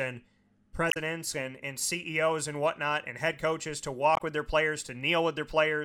and presidents and, and CEOs and whatnot and head coaches to walk with their players, to kneel with their players.